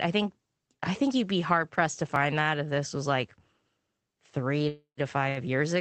I think I think you'd be hard pressed to find that if this was like 3 to 5 years